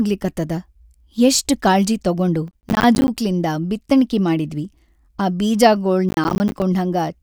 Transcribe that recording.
ತ್ರಾಸಾಗ್ಲಿಕತ್ತದ.. ಎಷ್ಟ್‌ ಕಾಳ್‌ಜೀ ತೊಗೊಂಡ್‌ ನಾಜೂಕ್ಲಿಂದ ಬಿತ್ತಣಿಕಿ ಮಾಡಿದ್ವಿ ಆ ಬೀಜಾಗೊಳ್‌ ನಾವನ್ಕೊಂಡ್ಹಂಗ